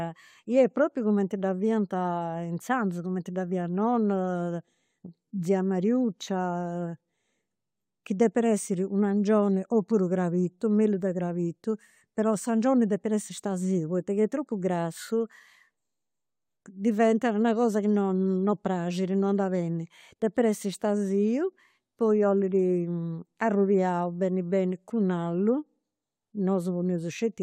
i est propriu cumenti dda fiant inzandus, cumenti dda fiat nonna, tzia Mariuccia. Chi depit essi, opuru crabitu, mellu de crabitu, però s'angioni depit essi stasiu poita chi est tropu grassu diventat una cosa chi non praxit, non andat beni. Depit essi stasiu, poi 'olit arrubiau beni beni cun allu, nosu poneus sceti